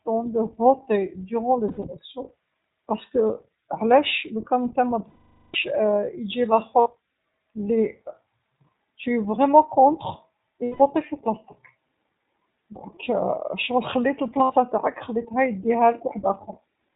تنتخب في وقت الإنتخابات علا خاطرش علاش؟ لوكان أنت متفوطيش يجي لاخر يتكون صح ضد يفوطي في بلاصتك، إذا كشغل خليتلو بلاصتا تاعك خليتها يديهالك وحداخر،